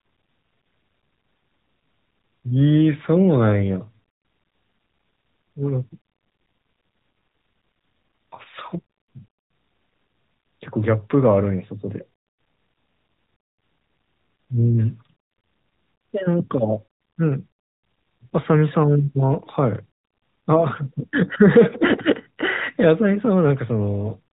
ええそうなんや。うん。あ、そう。結構ギャップがあるんや、そこで。うん。で、なんか、うん。あさみさんは、はい。あ、え、あさみさんはなんかその、好